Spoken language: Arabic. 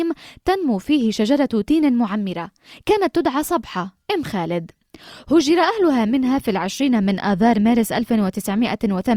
تنمو فيه شجرة تين معمرة كانت تدعى صبحة إم خالد هجر أهلها منها في العشرين من آذار مارس 1948